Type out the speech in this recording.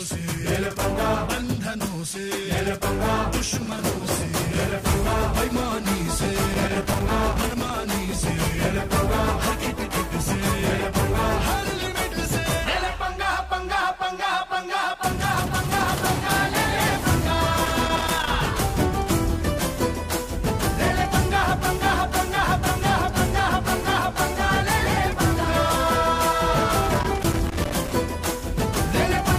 से पंगा बंधनों से पंगा दुश्मनों से